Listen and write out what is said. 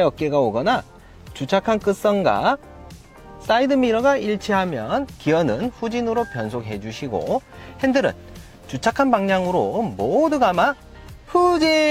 어깨가 오거나 주차칸 끝선과 사이드미러가 일치하면 기어는 후진으로 변속해 주시고 핸들은 주착한 방향으로 모두 감아 후진!